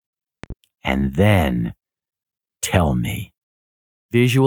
and then tell me. Visual